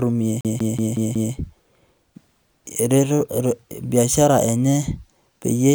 aatumie biashara enye peyie